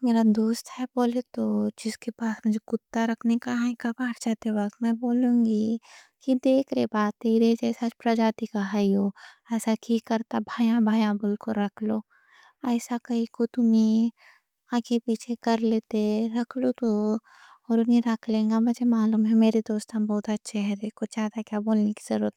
میرا دوست ہے بولے تو، جس کے پاس مجھے کتا رکھنے کا۔ وقت آئے تو میں بولوں گی: دیکھ، بات تیرے جیسا پراجاتی کا، ایسا کی کرتا؟ بھائیاں بھائیاں بول کے رکھ لو، ایسا کائیں کوں تمہیں آنکھیں پیچھے کر لیتے؟ رکھ لو تو، اور نہیں رکھ لینگا؟ مجھے معلوم ہے، میرے دوستان بہت اچھے ہیں۔ دیکھو، چاہتا کیا بولنے کی ضرورت